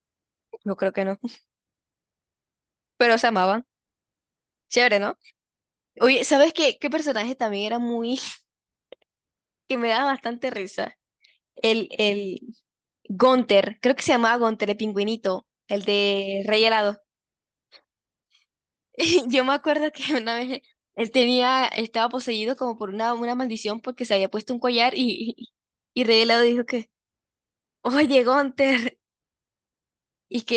Yo creo que no. Pero se amaban. Chévere, ¿no? Oye, ¿sabes qué? ¿Qué personaje también era muy... que me daba bastante risa? El, el, Gunther, creo que se llamaba Gunther, el pingüinito, el de Rey Helado. Yo me acuerdo que una vez él tenía, estaba poseído como por una, una maldición porque se había puesto un collar y, y, y Rey Helado dijo que, oye, Gunther, y que